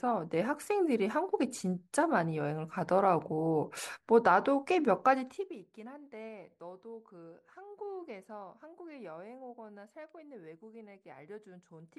해서 내 학생들이 한국에 진짜 많이 여행을 가더라고. 뭐 나도 꽤 몇 가지 팁이 있긴 한데 너도 그 한국에서 한국에 여행 오거나 살고 있는 외국인에게 알려준 좋은